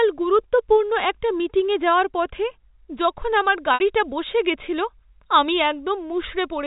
গুরুত্বপূর্ণ একটা মিটিংয়ে যাওয়ার পথে যখন আমার গাড়িটা বসে গেছিল, আমি একদম মুষড়ে